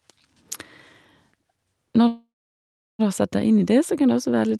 Når du har satt deg inn i det, så kan det også være litt